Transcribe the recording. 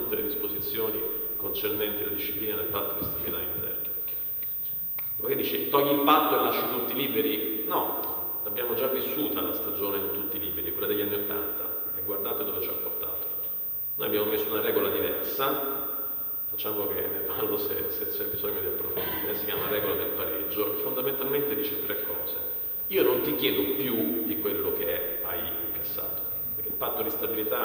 tutte le disposizioni concernenti la disciplina del patto di stabilità interna. Voi dice togli il patto e lasci tutti liberi? No, l'abbiamo già vissuta la stagione con tutti liberi, quella degli anni Ottanta, e guardate dove ci ha portato. Noi abbiamo messo una regola diversa facciamo che ne parlo se, se c'è bisogno di approfondire, si chiama regola del pareggio, che fondamentalmente dice tre cose. Io non ti chiedo più di quello che hai incassato, perché il patto di